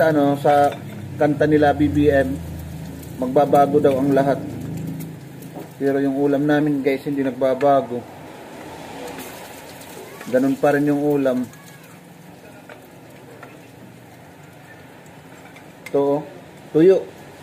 ano, sa kanta nila BBM, magbabago daw ang lahat. Pero yung ulam namin guys, hindi nagbabago. Ganun pa rin yung ulam. to oh. tuyo.